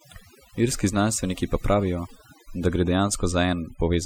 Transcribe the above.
Irski znanstveniki pa pravijo, da gre dejansko za en, povezan